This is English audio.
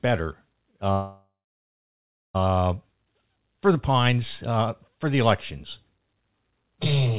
better uh, for the Pines uh, for the elections? That's